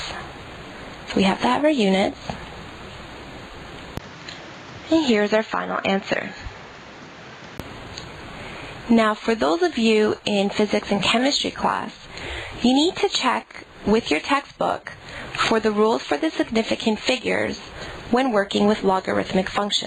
So we have that for units. And here's our final answer. Now for those of you in physics and chemistry class, you need to check with your textbook for the rules for the significant figures when working with logarithmic functions.